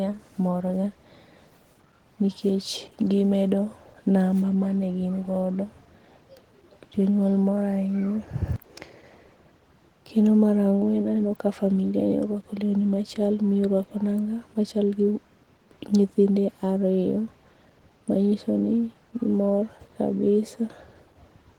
mor ga nikech gimedo namba mane gin go, jonyuol mor ahinya. Kedo mar angwen aneno ka familia orwako lewni machal, miyoni orwako nanga machal gi nyithinde ariyo manyiso ni gimor kabisa